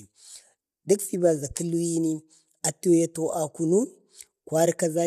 dək fiba kə luyini ataye te a kunu, kwari kazani